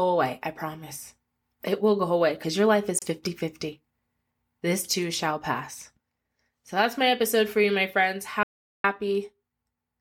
away. I promise. It will go away because your life is 50 50. This too shall pass. So that's my episode for you, my friends. How happy.